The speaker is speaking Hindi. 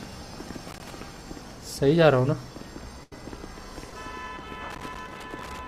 सही जा रहा हूँ ना